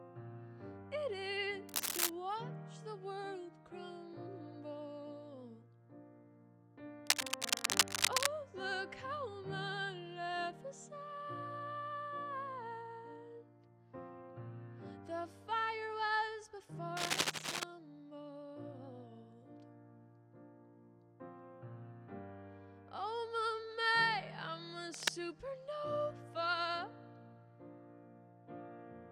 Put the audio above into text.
The fire was before I stumbled. Oh, my, my, I'm a supernova.